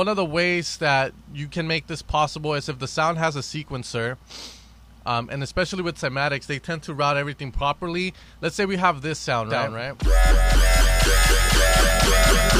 one of the ways that you can make this possible is if the sound has a sequencer um, and especially with Cymatics, they tend to route everything properly. Let's say we have this sound, right?